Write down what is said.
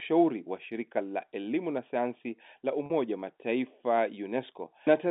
ushauri wa shirika la elimu na sayansi la Umoja Mataifa UNESCO, na tarehe